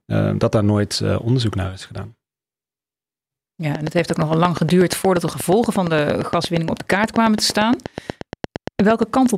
Eh, dat daar nooit eh, onderzoek naar is gedaan. Ja, en het heeft ook nogal lang geduurd voordat de gevolgen van de gaswinning op de kaart kwamen te staan. Welke